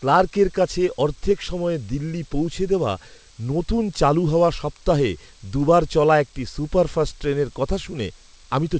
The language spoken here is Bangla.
ক্লার্কের কাছে অর্ধেক সময়ে দিল্লি পৌঁছে দেওয়া নতুন চালু হওয়া সপ্তাহে দু'বার চলা একটা সুপারফাস্ট ট্রেনের কথা শুনে আমি তো